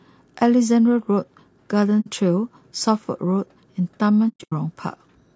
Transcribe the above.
Alexandra Road Garden Trail Suffolk Road and Taman Jurong Park